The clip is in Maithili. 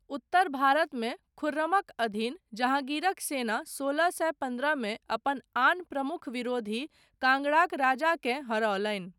उत्तर भारतमे, खुर्रमक अधीन जहाँगीरक सेना सोलह सए पन्द्रहमे अपन आन प्रमुख विरोधी, काँगड़ाक राजाकेँ हरौलनि।